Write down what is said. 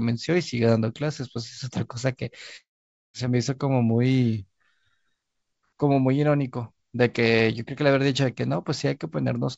convenció y sigue dando clases, pues es otra cosa que, se me hizo como muy, como muy irónico, de que yo creo que le haber dicho de que no, pues sí hay que ponernos